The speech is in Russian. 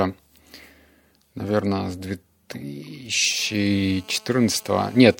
наверное, с 2014, нет,